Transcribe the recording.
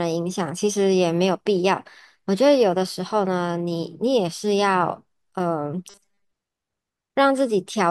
人影响，其实也没有必要。我觉得有的时候呢，你你也是要。嗯、呃让自己调